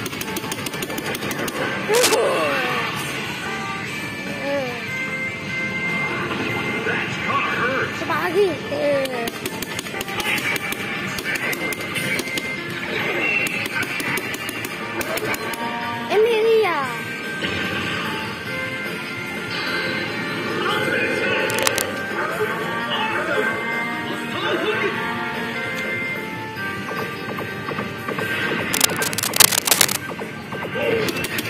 That's car hurts.